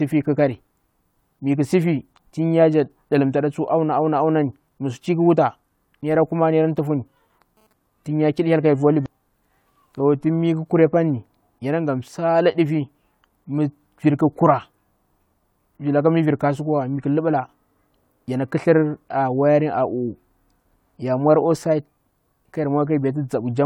krari. Misifi tin ya jan ɗi linta da tsu ama amani mi suti eikhi wuta naira kuma naira tuhfuni tinya kiɗi hyel. So tin mikuri pani yanaga msaledifi; mi vir khikira, villaka mi virkasu kuwa yana khithir awayarina uu, yamwar akwa side kayar baitu